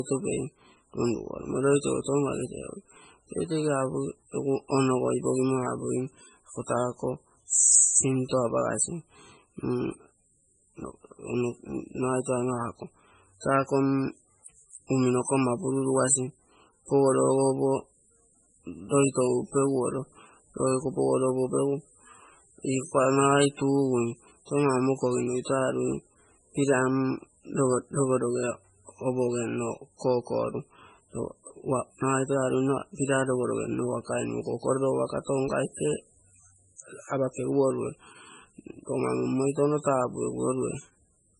pogolaitobee, mleto tomaliza, itigabhu ebhu ono waiboghe nowabu, futaako shinto abashi, naja nowako takomu uminoko mabululu wasi polowobho, doito upeweuro wakikupauoro bubeu, ikwama waitughumu tuma wamoko wenewatarwi pilamu ndogo yao obowenokokolu wa majarumwa bidada woro weno kaenokoko waliro wakatongaike, abhatoiwolwe, pomama mwitomba kwabwe wolwe.